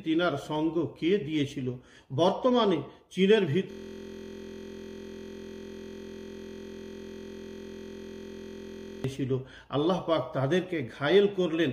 তিনার সঙ্গ কে দিয়েছিল বর্তমানে চীনের ভিতরে করেছিল আল্লাহ পাক তাদেরকে ঘায়েল করলেন